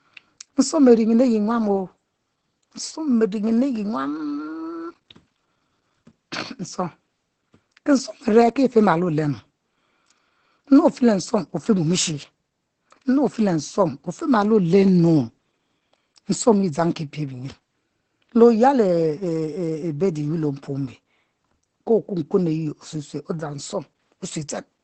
nsuom ari nyin ayi nyuamo nsuom ari yin nyuam ki nsuom are ki e'femalo olenu nne ofe le nsuom ofe mom e'she nne ofe le nsuom ofima lo olenu nsuom yi dzanki e'pia binyi le oyal e'bele yue le mpuo me osue sue odzang nsuom ste